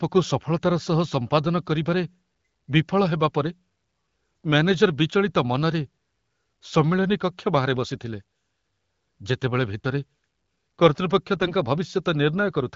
ସଫଳତାର ସହ ସମ୍ପାଦନ କରିବାରେ ବିଫଳ ହେବା ପରେ, ମ୍ୟାନେଜର ବିଚଳିତ ମନରେ ସମ୍ମିଳନୀ କକ୍ଷ ବାହାରେ ବସିଥିଲେ, ଯେତେବେଳେ ଭିତରେ କର୍ତ୍ତୃପକ୍ଷ ତାଙ୍କ ଭବିଷ୍ୟତ ନିର୍ଣ୍ଣୟ କରୁଥିଲେ।